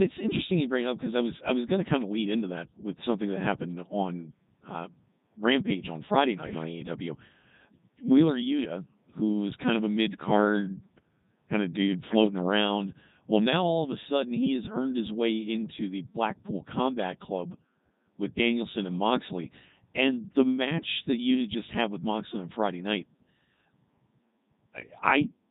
it's interesting you bring up because I was I was going to kind of lead into that with something that happened on uh, Rampage on Friday night on AEW. Wheeler Yuta, who was kind of a mid card kind of dude floating around well, now all of a sudden he has earned his way into the Blackpool Combat Club with Danielson and Moxley. And the match that you just had with Moxley on Friday night, I